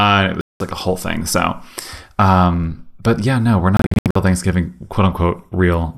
And it was like a whole thing. So, um, but yeah, no, we're not eating real Thanksgiving, quote unquote, real